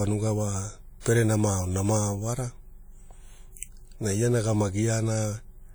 vanuga wa pere nama ao nama ao wara ne iana gama giana